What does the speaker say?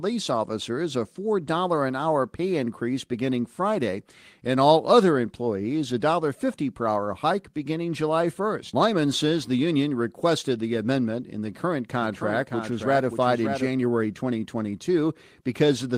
police officers a $4 an hour pay increase beginning Friday, and all other employees a $1.50 per hour hike beginning July 1st. Lyman says the union requested the amendment in the current contract, which was ratified in January 2022, because of the